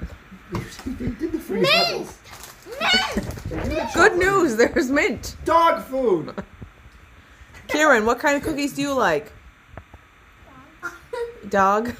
they did the Fruity Mint. Pebbles. Good news, there's mint. Dog food. Kieran, what kind of cookies do you like? Dog.